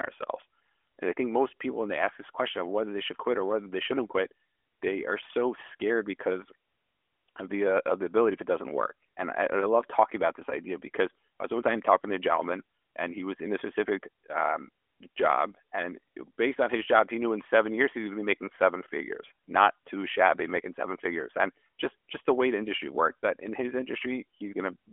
ourselves. And I think most people, when they ask this question of whether they should quit or whether they shouldn't quit, they are so scared because of the uh, of the ability if it doesn't work. And I, I love talking about this idea because I was one time talking to a gentleman and he was in a specific um, job. And based on his job, he knew in seven years he going to be making seven figures. Not too shabby, making seven figures. And just just the way the industry worked, that in his industry he's going to